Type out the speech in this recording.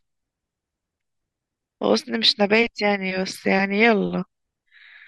غصن مش نبات يعني بس يعني يلا